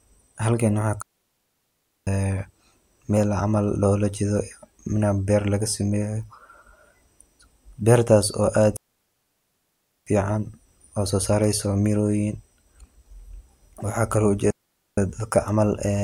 Halkani waxaa ee mel camal lolajeeda in beer lagasameyo beertaso oo aad fican oo sosareyso mirooyin waxaa kalo u jeeda aragte dadka camal ee